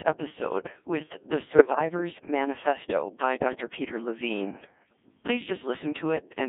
episode with The Survivor's Manifesto by Dr. Peter Levine. Please just listen to it and